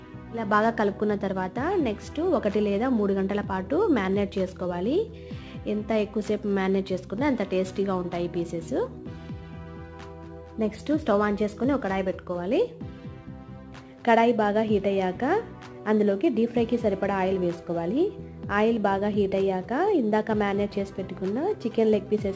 ఇలా బాగా కలుపుకున్న తర్వాత నెక్స్ట్ ఒకటి లేదా మూడు గంటల పాటు మ్యారినేట్ చేసుకోవాలి ఎంత ఎక్కువసేపు మ్యారినేట్ చేసుకుంటే అంత టేస్టీగా ఉంటాయి పీసెస్ నెక్స్ట్ స్టవ్ ఆన్ చేసుకుని ఒక కడాయి పెట్టుకోవాలి కడాయి బాగా హీట్ అయ్యాక అందులోకి డీప్ ఫ్రైకి సరిపడా ఆయిల్ వేసుకోవాలి ఆయిల్ బాగా హీట్ అయ్యాక ఇందాక మ్యారినేట్ చేసి పెట్టుకున్న చికెన్ లెగ్ పీసెస్ని